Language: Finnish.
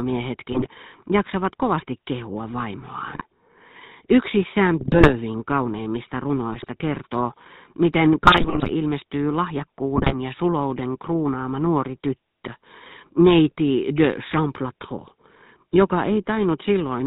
aviomiehetkin jaksavat kovasti kehua vaimoaan. Yksi Sam Bövin kauneimmista runoista kertoo, miten kaivolle ilmestyy lahjakkuuden ja sulouden kruunaama nuori tyttö, neiti de Champlateau, joka ei tainnut silloin